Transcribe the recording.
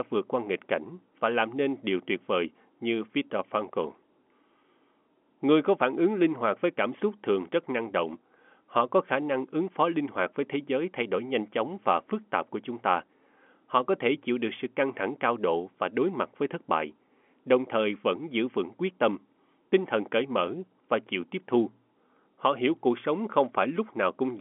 vượt qua nghịch cảnh và làm nên điều tuyệt vời như Viktor Frankl. Người có phản ứng linh hoạt với cảm xúc thường rất năng động. Họ có khả năng ứng phó linh hoạt với thế giới thay đổi nhanh chóng và phức tạp của chúng ta. Họ có thể chịu được sự căng thẳng cao độ và đối mặt với thất bại, đồng thời vẫn giữ vững quyết tâm, tinh thần cởi mở và chịu tiếp thu Họ hiểu cuộc sống không phải lúc nào cũng